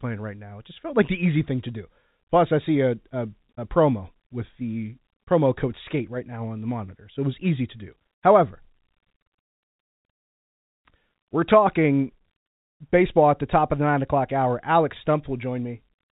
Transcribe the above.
playing right now. It just felt like the easy thing to do. Plus, I see a, a, a promo with the promo code SKATE right now on the monitor, so it was easy to do. However, we're talking baseball at the top of the nine o'clock hour. Alex Stumpf will join me.